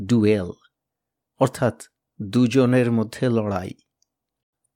dual অর্থাৎ দুজনের মধ্যে লড়াই